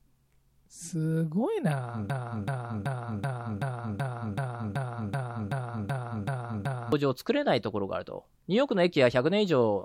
すごいな。す造上作れないところがあると。ニューヨークの駅は100年以上、